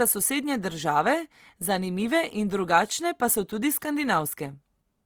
za sosednje države, zanimive in drugačne pa so tudi skandinavske.